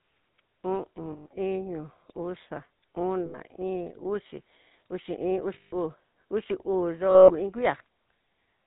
o'on, iño, uxa, ona, íín, uxi, uxi iin, uxi uu, uxi uu yo'ó kui kuiá.